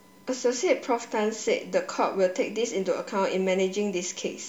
Assoc Prof Tan said the court will take this into account in managing this case